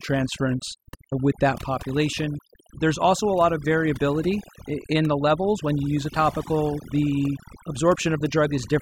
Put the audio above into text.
transference with that population. There's also a lot of variability in the levels when you use a topical. The absorption of the drug is